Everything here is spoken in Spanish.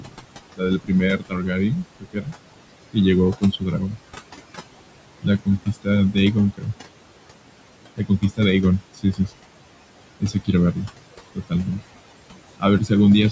la del primer Targaryen, creo que era, que llegó con su dragón. La conquista de Aegon, creo. La conquista de Aegon, sí, sí, sí. Eso quiero verlo, totalmente. A ver si algún día